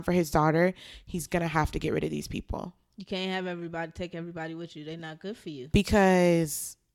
for his daughter, he's going to have to get rid of these people. You can't have everybody take everybody with you. They're not good for you. Because